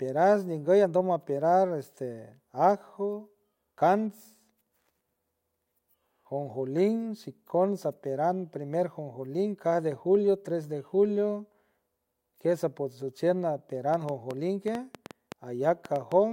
apierast nguy ando mapierast este ajo kants jonjolin xikon sapierant primer jonjolin cade julio tres de julio, quiets a pochuceno atieran jonjolin que aya cajón